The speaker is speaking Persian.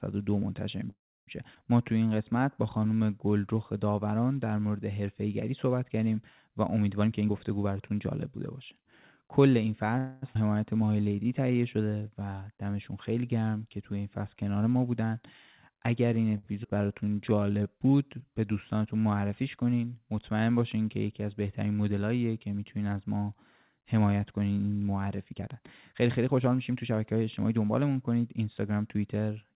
منتشر میشه ما توی این قسمت با خانم گلرخ داوران در مورد گری صحبت کردیم و امیدواریم که این گفتگو براتون جالب بوده باشه کل این فصل حمایت ماهی لیدی تهیه شده و دمشون خیلی گرم که توی این فصل کنار ما بودن اگر این اپیزود براتون جالب بود به دوستانتون معرفیش کنین مطمئن باشین که یکی از بهترین مدلاییه که میتونین از ما حمایت کنین این معرفی کردن خیلی خیلی خوشحال میشیم تو شبکه های اجتماعی دنبالمون کنید اینستاگرام توییتر